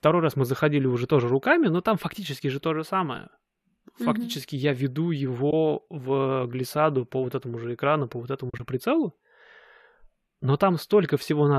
Второй раз мы заходили уже тоже руками, но там фактически же то же самое фактически mm-hmm. я веду его в глиссаду по вот этому же экрану, по вот этому же прицелу. Но там столько всего надо